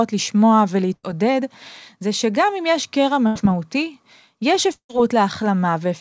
לשמוע ולהתעודד, זה שגם אם יש קרע משמעותי, יש אפשרות להחלמה,